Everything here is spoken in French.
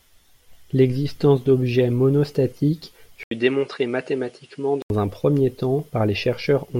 L'existence d'objet mono-monostatiques fut démontrée mathématiquement dans un premier temps par les chercheurs